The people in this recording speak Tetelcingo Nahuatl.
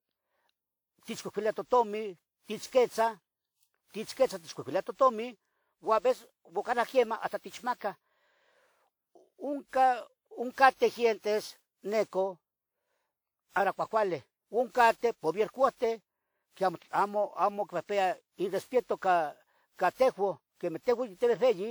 techcuihcuilia totomin techiquitza techquetza techcuilia in totomin uan aveces canah queman hastah techmacah onca oncateh gientes neco hora cuahcuali oncan o viercohten amo quipieya irispieto ca tehuan quemeh tehuan ya tivehveyi